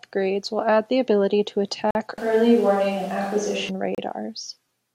upgrades will add the ability to attack early warning and acquisition radars.